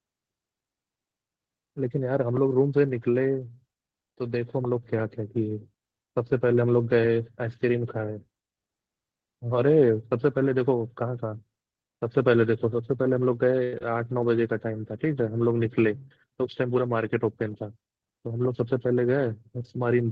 लेकिन यार हम लोग रूम से निकले तो देखो हम लोग क्या क्या किए सबसे पहले हम लोग गए आइसक्रीम खाए अरे सबसे पहले देखो कहाँ कहाँ सबसे पहले देखो सबसे पहले हम लोग गए आठ नौ बजे का टाइम था ठीक है हम लोग निकले तो उस टाइम पूरा मार्केट ओपन था तो हम लोग सबसे पहले गए मरीन